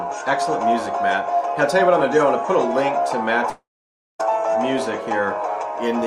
Excellent music, Matt. Now, I'll tell you what I'm going to do. I'm going to put a link to Matt's uh, music here in the